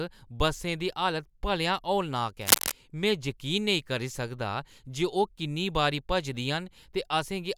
बस्सें दी हालत भलेआं हौलनाक ऐ! में जकीन नेईं करी सकदा जे ओह् किन्नी बारी भजदियां न ते असें गी